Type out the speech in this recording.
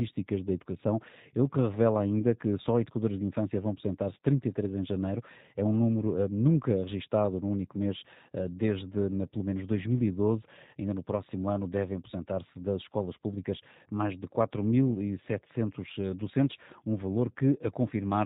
estatísticas da educação. Ele que revela ainda que só educadores de infância vão aposentar-se 33 em janeiro. É um número eh, nunca registado num único mês eh, desde eh, pelo menos 2012. Ainda no próximo ano devem aposentar-se das escolas públicas mais de 4.700 docentes, um valor que, a confirmar-se,